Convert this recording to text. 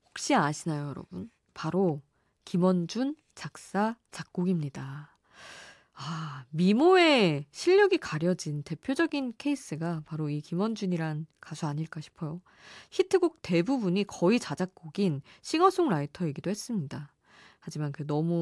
혹시 아시나요, 여러분? 바로 김원준 작사 작곡입니다. 아, 미모의 실력이 가려진 대표적인 케이스가 바로 이 김원준이란 가수 아닐까 싶어요. 히트곡 대부분이 거의 자작곡인 싱어송라이터이기도 했습니다. 하지만 그 너무